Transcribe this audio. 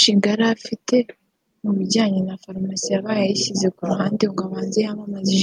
Imishinga yari afite mu bijyanye na farumasi yabaye ayishyize ku ruhande ngo abanze yamamaze